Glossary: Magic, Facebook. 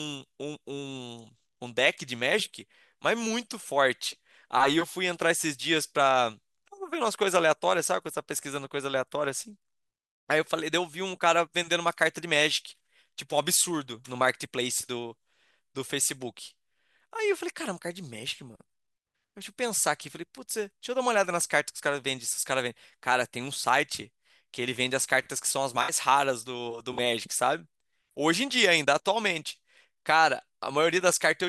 um, um, um deck de Magic, mas muito forte. Aí eu fui entrar esses dias pra, pra ver umas coisas aleatórias, sabe? Quando você tá pesquisando coisa aleatória assim. Aí eu falei, daí eu vi um cara vendendo uma carta de Magic, tipo um absurdo, no marketplace do, do Facebook. Aí eu falei, cara, uma carta de Magic, mano. Deixa eu pensar aqui. Falei, putz, é, deixa eu dar uma olhada nas cartas que os caras vendem. Se os caras vendem. Cara, tem um site que ele vende as cartas que são as mais raras do, do Magic, sabe? Hoje em dia ainda, atualmente. Cara, a maioria das cartas eu